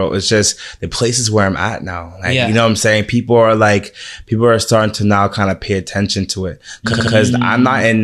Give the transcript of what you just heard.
It's just the places where I'm at now. Like yeah. you know what I'm saying? People are like people are starting to now kind of pay attention to it. Cause mm. I'm not in